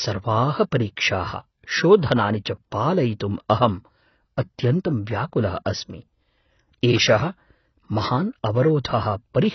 सर्वाः परीक्षाः, शोधनानि च पालयितुम् अहं अत्यन्तं व्याकुलः अस्मि। एषः महान् अवरोधः